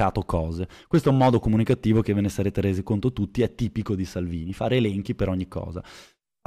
cose. Questo è un modo comunicativo che ve ne sarete resi conto tutti, è tipico di Salvini, fare elenchi per ogni cosa.